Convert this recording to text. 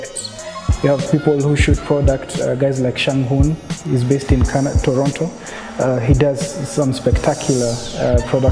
effect. You have people who shoot product, uh, guys like Shang Hoon, he's based in Canada, Toronto. Uh, he does some spectacular uh, product